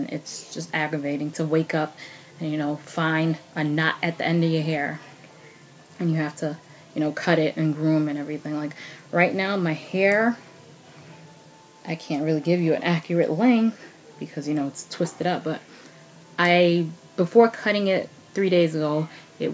it's just aggravating to wake up and, you know, find a knot at the end of your hair. And you have to, you know, cut it and groom and everything. Like right now, my hair, I can't really give you an accurate length because, you know, it's twisted up. But I, before cutting it three days ago, it